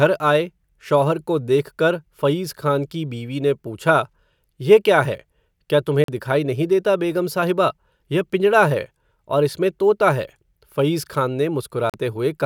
आए, शौहर को देखकर, फ़यिज़खान की बीवी ने पूछा, यह क्या है, क्या तुम्हें दिखाई नहीं देता बेग़म साहिबा, यह पिंजड़ा है, और इसमें तोता है, फ़यिज़खान ने मुस्कुराते हुए